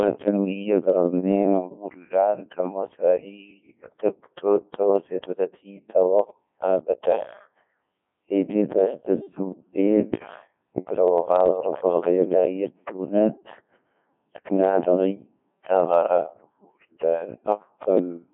ⵜⴰⴽⵉⵏⴰⴷⴰⴳⵉ. ⵜⴰⴳⴰⵔⴰⴱⵓⴷⴰⵏ. ⴰpⵜⵓⵍ.